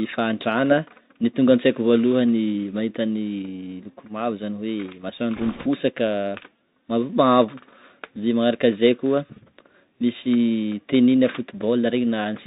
fahantrana. Ny tonga antsaiko voalohany mahitan'ny loko mavo zany hoe masoandro miposaka mavomavo, avy eo magnaraka zay koa misy tenue na football regny na